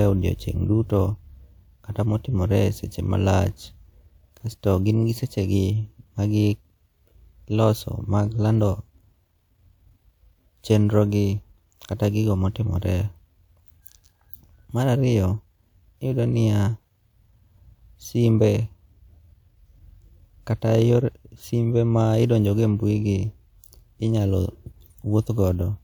e odiochieng' duto kata motimore e sechemalach kasto gin gi sechegi mangi loso mag lando chendrogi kata gigo ma otimore. Marariyo iyudo ni ya simbe kata simbe ma idonjo go e mbui gi inyalo wuoth godo